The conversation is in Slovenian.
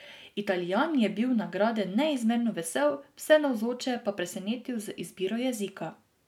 Italijan je bil nagrade neizmerno vesel, vse navzoče pa presenetil z izbiro jezika.